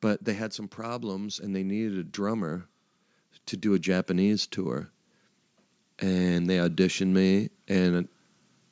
but they had some problems and they needed a drummer to do a Japanese tour, and they auditioned me and